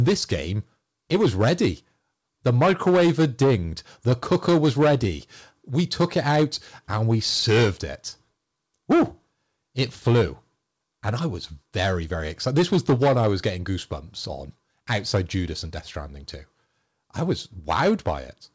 this game, it was ready. The microwave had dinged, the cooker was ready. We took it out and we served it. Woo! It flew. And I was very, very excited. This was the one I was getting goosebumps on outside Judas and Death Stranding 2. I was wowed by it.